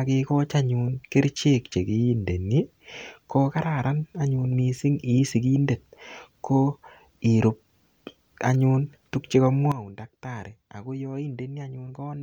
kakekochi anyun kerichek che kindeni. Ko kararan anyun missing ii sigindet, ko irup anyun tuguk che kamwaun daktari. Ako yaindeni anyun konda,